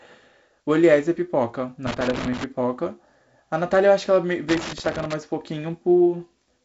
O é pipoca. Natália também é pipoca. A Natália, eu acho que ela veio se destacando mais um pouquinho por.